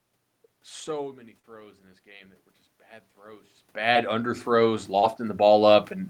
so many throws in this game that were just bad throws, just bad underthrows, lofting the ball up, and and